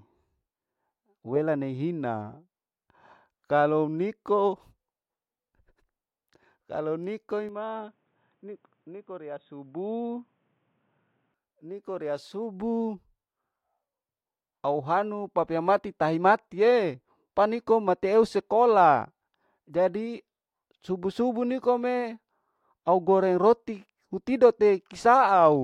wela nei hina kalao niko, kalao niko maima niko rea subuh, niko rea subuh au hanu papea mati tahi matie pa niko mateu sekola jadi subuh subuh nikome au goreng roti hutidote kisaau